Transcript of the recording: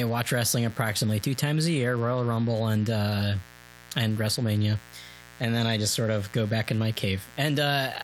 watch wrestling approximately two times a year: Royal Rumble and uh, and WrestleMania, and then I just sort of go back in my cave. And uh,